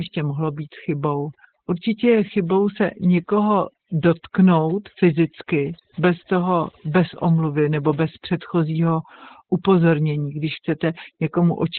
ještě mohlo být chybou? Určitě je chybou se někoho dotknout fyzicky, bez toho, bez omluvy nebo bez předchozího upozornění. Když chcete někomu